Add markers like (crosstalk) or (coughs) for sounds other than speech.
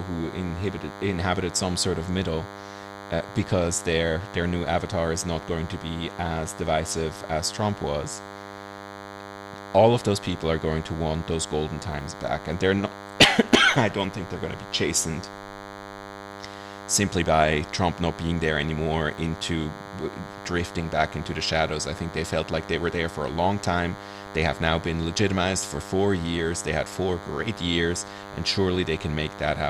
who inhibited inhabited some sort of middle, uh, because their their new avatar is not going to be as divisive as Trump was. All of those people are going to want those golden times back, and they're not. (coughs) I don't think they're going to be chastened simply by Trump not being there anymore into uh, drifting back into the shadows. I think they felt like they were there for a long time. They have now been legitimized for four years. They had four great years, and surely they can make that